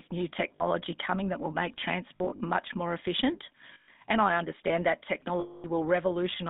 new technology coming that will make transport much more efficient. And I understand that technology will revolutionise